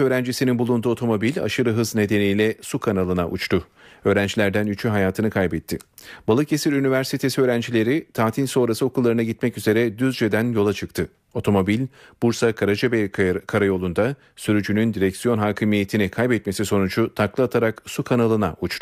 öğrencisinin bulunduğu otomobil aşırı hız nedeniyle su kanalına uçtu. Öğrencilerden 3'ü hayatını kaybetti. Balıkesir Üniversitesi öğrencileri tatil sonrası okullarına gitmek üzere Düzce'den yola çıktı. Otomobil Bursa Karacabey karayolunda sürücünün direksiyon hakimiyetini kaybetmesi sonucu takla atarak su kanalına uçtu.